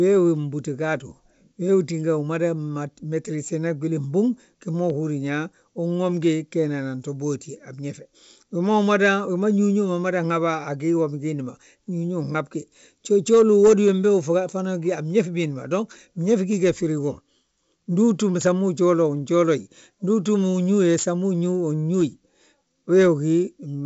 weewi mbúti gaadu, wee tínga wi mada merisena gwili gbúŋ, gima húri yaa, unwomgi geenan to bóoti a mñefe. Wi ma wi mada, wi ma ñuuñu ma madan habi a gii womi giindi ma, ñuuñu habgi. Jojooli uwodi wembe gí a mñef biindi ma, dong mñef gi gee, firigo, ndu utúm samu ujoolo, wi njooloyi, ndu utúm uñúwe samu uñúu win ñúuyi. Weewi gí